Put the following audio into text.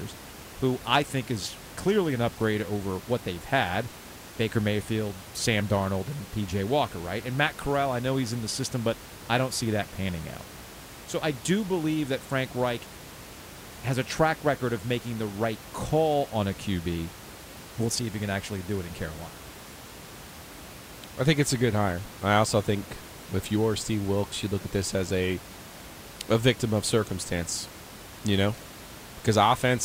who I think is clearly an upgrade over what they've had. Baker Mayfield, Sam Darnold, and PJ Walker, right? And Matt Corral, I know he's in the system, but I don't see that panning out. So I do believe that Frank Reich has a track record of making the right call on a QB. We'll see if he can actually do it in Carolina. I think it's a good hire. I also think if you are Steve Wilks, you look at this as a a victim of circumstance, you know? Because offense